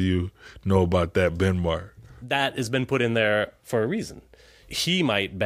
you know about that bend mark? That has been put in there for a reason. He might